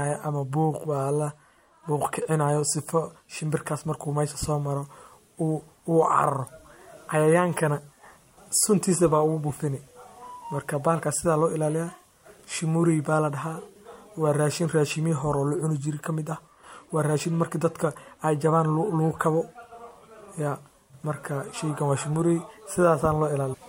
waa